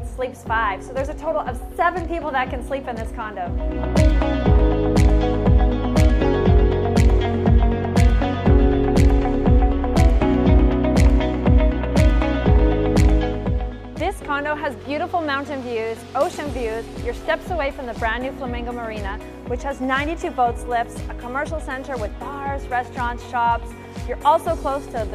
sleeps five, so there's a total of seven people that can sleep in this condo. Orlando has beautiful mountain views, ocean views, you're steps away from the brand new Flamingo Marina, which has 92 boat slips, a commercial center with bars, restaurants, shops. You're also close to the